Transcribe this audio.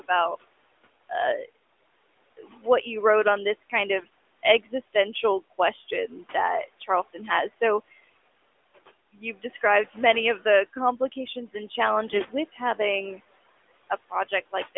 about uh, what you wrote on this kind of existential question that Charleston has. So you've described many of the complications and challenges with having a project like